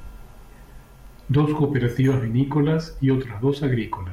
Dos cooperativas vinícolas y otras dos agrícolas.